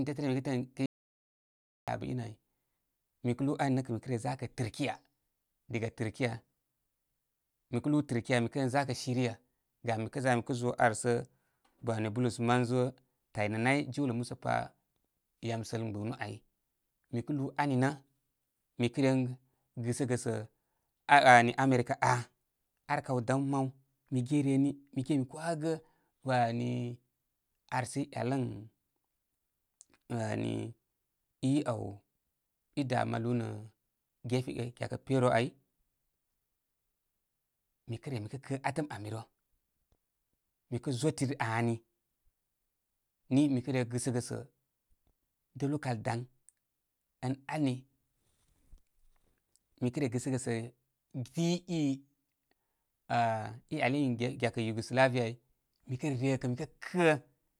in tétə ryə mi kə təə min kəy yabə inə ai. Mi kə lúú ani nə kə re zakə tɨrkiya, diga tɨrkiya, mikə lúú tɨrkiya mi kə re zakə syria, gam mi kə za mi zo arsə wani bulus manzo taynə nay jiwlə musa pa yamsə gbɨnu ay. Mi kə lúú ani nə mi kə ren gɨsəgə sə á wani america aa. Ar kaw daŋ maw mi ge reni. Mige min mi kə ewakəgə wani arsə iyelən wani i aw i dá malu nə gefe gyakə peru ai. Mi kə re mi kə kə ami rə. Mikə zotiri aam mire gɨsəgə sə dəl wow kan daŋ ən ani. Mi kə re gɨsəgə sə di, i an ieyali ən gyakə yugoslaria ai. Mi kə re rekə mi kə kə.